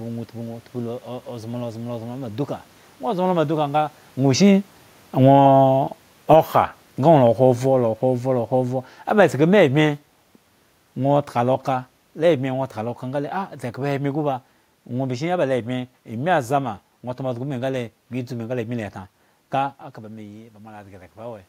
nwo tpu nwo tpy lo o zmo lo zmolo zmo lo nwo zmo ma duka nwo zmo lo ma nga a nwoo okha nga nwo lo khwo ovro lo khwo ovro lo khwo ovro o ba sekgpa mi lo le abbiye nwo tka lo ka le bmye nwo tka lo ka nga he nwo ah sekhpa he bmye gu ba nwo bishin o ba le bmye ami aza ma nwo tmo zga ubmi nga le bmi dzu ubmi nga bmi le tna kaa ka ba me yi eka ba ma le zga sekhpsa awe